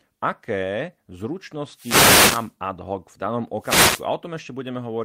aké zručnosti mám ad hoc v danom okamžiku. A o tom ešte budeme hovoriť